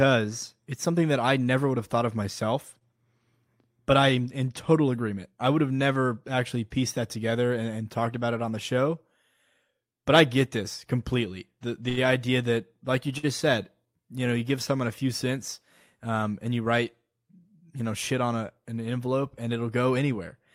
because it's something that I never would have thought of myself, but I'm in total agreement. I would have never actually pieced that together and, and talked about it on the show. But I get this completely. The the idea that, like you just said, you know, you give someone a few cents um, and you write you know shit on a, an envelope and it'll go anywhere.